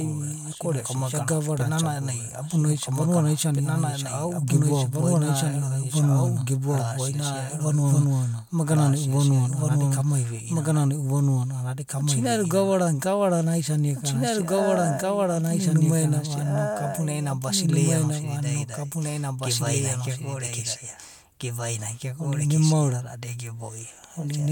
ai eko’ore asia, ai isagana gavara nai isa gava. Be ai nana abuna aisania, vanua na aisania a’anana ai ao’uda gebuabua ai na a’ero e’u vanua nna arasia. e’u vanua ama gava no e’u vanua na, adika amai ia vanuana ko wans ina’edo gava nanai. gavarana aisania eka’ananai asia. abuna iainana umai ainuva anana abuna i’inana basileia na osido idai aidai idai. noku geko’ore gesia oruna